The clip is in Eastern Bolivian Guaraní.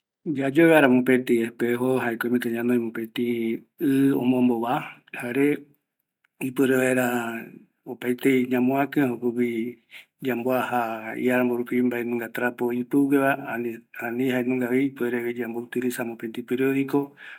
Yayoe vaera mopetɨ espejo, jaeko oimeta ñanoi mopetɨ ɨ omombova, ipuere vaera opaetei ñamoakɨ, jokogui yamboaja mbaenunga trapo iarambo rupi, ani jaenungavi yaiporu periodico,